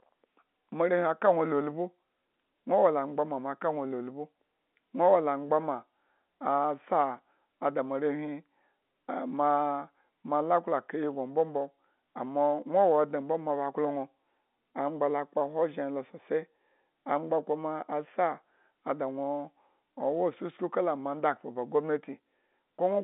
moarewhi aka nwo la ulbu, nwo wola angba ma asa da moarewhi maa mola klo ka iyi gno mbombo, amo, nwo wo odne mbombo mo ba klo nwo, angban. lo kpohwo ozhen he lo sosai angba kama asa da nwo wo asusku kala moandakhpo ba gomnati ko nwo